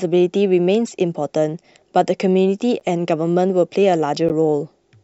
responsibility remains important but the community and Government will play a larger role